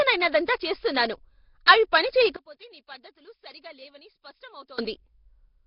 చేతనైనదంతా చేస్తున్నాను, అవి పని చెయ్యకపోతే నీ పద్దతులు సరిగ్గా లేవని స్పష్టం అవుతోంది.